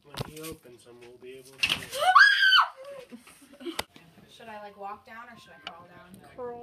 When he opens them, we'll be able to. should I like walk down or should I crawl down?